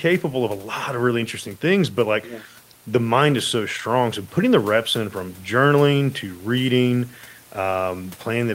capable of a lot of really interesting things, but like yeah. the mind is so strong. So putting the reps in from journaling to reading, um, playing the